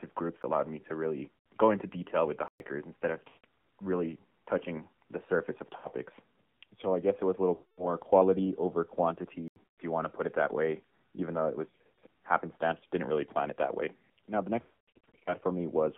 groups allowed me to really go into detail with the hikers instead of just really touching the surface of topics. So I guess it was a little more quality over quantity, you want to put it that way, even though it was just happenstance, didn't really plan it that way. Now, the next question Trish had for me was